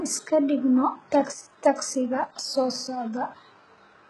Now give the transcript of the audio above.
iska dhigno tagsiga soo socda